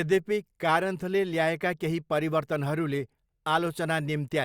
यद्यपि कारन्थले ल्याएका केही परिवर्तनहरूले आलोचना निम्त्याए।